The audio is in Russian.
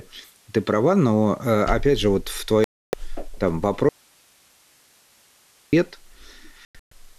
ты права, но э, опять же, вот в твоем там, вопросе ответ.